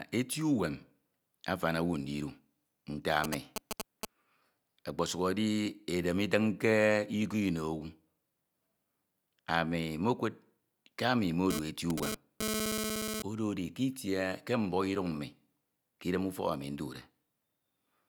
Eti uwem afan owu ndidu. Nte ami ọkpọsuk edi edem itinke iko ino owu. Ami mmokud ke ami mmodu eti uwem oro edi ke mbọhọiduñ inñi k idem ufọk ami ndude.